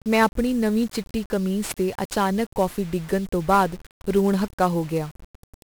ਮੈਂ ਆਪਣੀ ਨਵੀਂ ਚਿੱਟੀ ਕਮੀਜ਼ 'ਤੇ ਅਚਾਨਕ ਕੌਫ਼ੀ ਡਿੱਗਣ ਤੋਂ ਬਾਅਦ ਰੋਣ ਹੱਕਾ ਹੋ ਗਿਆ।